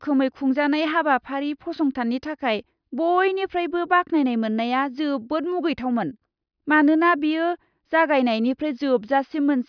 रोखोमै खुंजानाय हाबाफारि फसंथाननि थाखाय बयनिफ्रायबो बाख्नायनाय मोन्नाया जोबोद मुगैथावमोन, मानोना बेयो जागायनायनिफ्राय जोबजासिम मोनसे